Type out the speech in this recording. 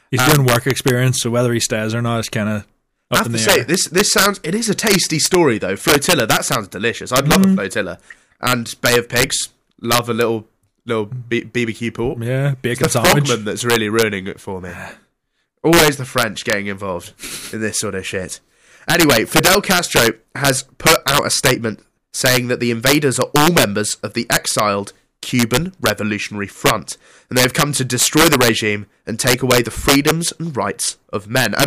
He's um, doing work experience, so whether he stays or not is kind of I have to say, air. this this sounds it is a tasty story though. Flotilla, that sounds delicious. I'd love mm. a flotilla. And Bay of Pigs, love a little little B- BBQ pork. Yeah, bacon it's the sandwich. Frogman that's really ruining it for me. Always the French getting involved in this sort of shit. Anyway, Fidel Castro has put out a statement saying that the invaders are all members of the exiled Cuban Revolutionary Front, and they have come to destroy the regime and take away the freedoms and rights of men. At